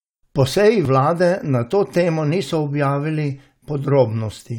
Po seji vlade na to temo niso objavili podrobnosti.